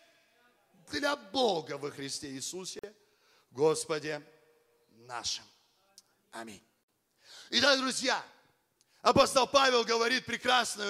для Бога во Христе Иисусе, Господе нашим. Аминь. Итак, друзья, апостол Павел говорит прекрасную